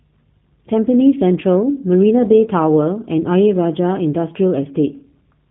Tampines Central Marina Bay Tower and Ayer Rajah Industrial Estate